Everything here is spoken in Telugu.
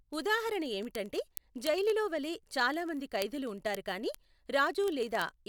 ఉదాహరణ ఏమిటంటే, జైలులో వలె చాలా మంది ఖైదీలు ఉంటారు కానీ రాజు లేదా